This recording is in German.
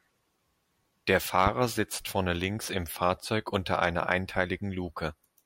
Der Fahrer sitzt vorne links im Fahrzeug unter einer einteiligen Luke.